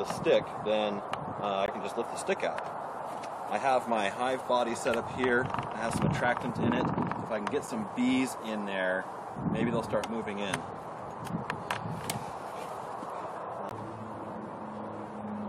stick, then uh, I can just lift the stick out. I have my hive body set up here. I have some attractant in it. If I can get some bees in there, maybe they'll start moving in.